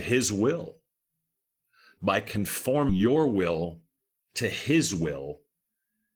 His will, by conforming your will to His will.